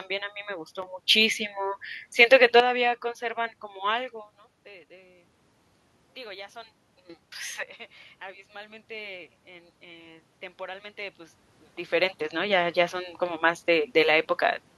también a mí me gustó muchísimo. Siento que todavía conservan como algo, ¿no? De, de, digo, ya son mm, pues, eh, abismalmente, en, eh, temporalmente, pues diferentes, ¿no? Ya, ya son como más de, de la época